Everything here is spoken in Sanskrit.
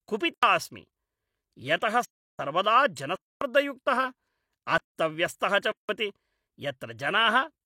कुपिता अस्मि, यतः सर्वदा जनसम्मर्दयुक्तः, अस्तव्यस्तः च भवति, यत्र जनाः